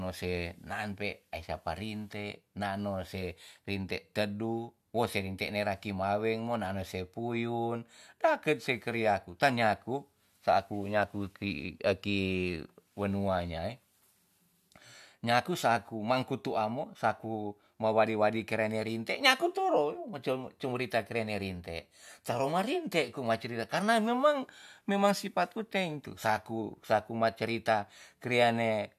no se naan pe ei sapa rinte na nu se rinte tedu, wo se renti nera ti maweng mo na nu si puyun daket se karia ku tan nyaku saat ku nyaku ki-ki wenua nyai, nyaku saat mangku tu'a mo saku ma wadi wadi kere ne rinte nyaku toro no cumu rita krene rinte toro ma rinte ku ma crita karena memang memang sipat ku teng tu saku saku ma crita kria ne